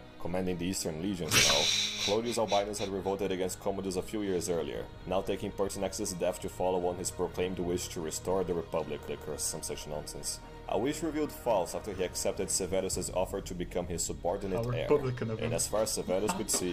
commanding the Eastern legions and all. Clodius Albinus had revolted against Commodus a few years earlier, now taking Pertinax's death to follow on his proclaimed wish to restore the Republic or some such nonsense. A wish revealed false after he accepted Severus's offer to become his subordinate heir, and as far as Severus could see,